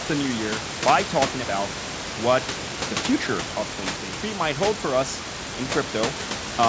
the new year by talking about what the future of 2023 might hold for us in crypto.